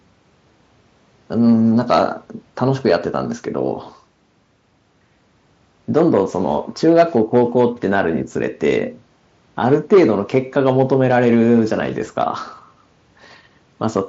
うん、なんか、楽しくやってたんですけど、どんどんその、中学校、高校ってなるにつれて、ある程度の結果が求められるじゃないですか。まあ、そう、